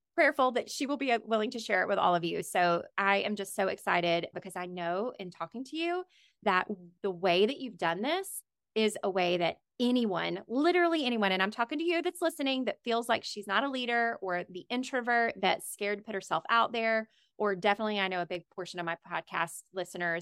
prayerful that she will be uh, willing to share it with all of you. So I am just so excited because I know in talking to you that the way that you've done this is a way that anyone, literally anyone, and I'm talking to you that's listening that feels like she's not a leader or the introvert that's scared to put herself out there, or definitely I know a big portion of my podcast listeners